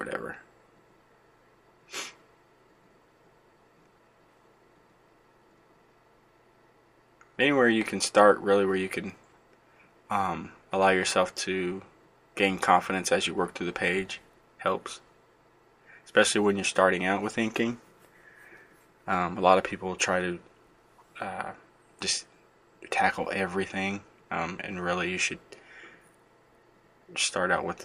whatever. anywhere you can start, really, where you can um, allow yourself to gain confidence as you work through the page helps, especially when you're starting out with inking. Um, a lot of people try to uh, just tackle everything, um, and really, you should start out with